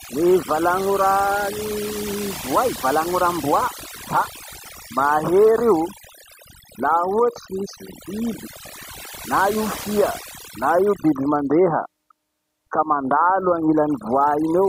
Ny valagnora gny voay, valagnoram-boa, ha, mahery io. Laha ohatsy misy biby, na io fia, na io biby mandeha, ka mandalo agnilan'ny voay iny